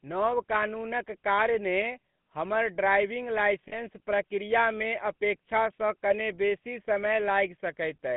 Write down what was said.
नव कानूनक कारणेँ हमर ड्राइविंग लाइसेंस प्रक्रियामे अपेक्षासँ कने बेसी समय लागि सकैत